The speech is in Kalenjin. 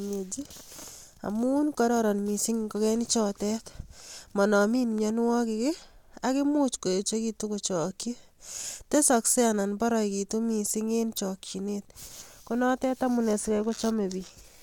kienyeji amun kororon missing ngokenik chotet manonmi mionwokik akomuch koyechekitu kochokchi tesoksei anan poroekitu missing eng chokchinet ko notet amune asikai kochome biik.